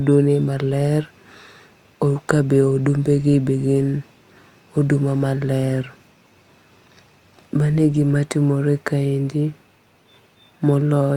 odo ne maler. Ka be odumbe gi be gin oduma maler. Mano e gima timore kaendi moloyo.